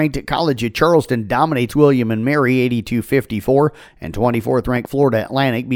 ranked College of Charleston dominates William and Mary 82 54. And 24th ranked Florida Atlantic